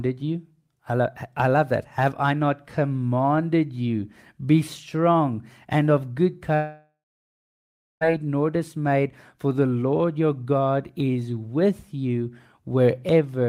you? I love that. Have I not commanded you? Be strong and of good afraid nor dismayed, for the Lord your God is with you wherever